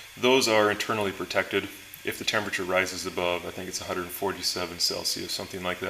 those are internally protected. If the temperature rises above, I think it's 147 Celsius, something like